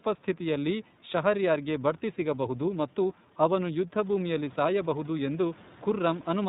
ಅನುಪಸ್ಥಿತಿಯಲ್ಲಿ, ಶಹರ್ಯಾರ್ಗೆ ಬಡ್ತಿ ಸಿಗಬಹುದು ಮತ್ತು ಅವನು ಯುದ್ಧಭೂಮಿಯಲ್ಲಿ ಸಾಯಬಹುದು ಎಂದು ಖುರ್ರಂ